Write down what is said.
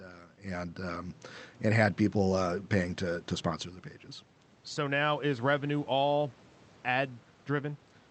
uh, and um, and had people uh, paying to to sponsor the pages. So now is revenue all ad driven?